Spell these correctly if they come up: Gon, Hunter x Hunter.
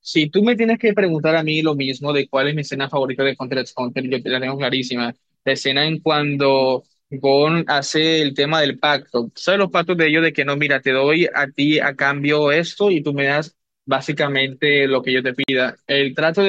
si tú me tienes que preguntar a mí lo mismo de cuál es mi escena favorita de Hunter x Hunter, yo te la tengo clarísima. La escena en cuando Gon hace el tema del pacto. ¿Sabes los pactos de ellos de que no, mira, te doy a ti a cambio esto y tú me das básicamente lo que yo te pida? El trato